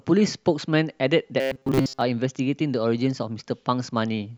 police spokesman added that the police are investigating the origins of Mister Pang's money